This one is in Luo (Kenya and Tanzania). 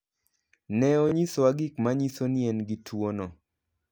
Ne onyisowa gik manyiso ni en gi tuwono.